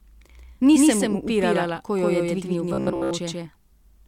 Ni se mu upirala, ko jo je dvignil v naročje.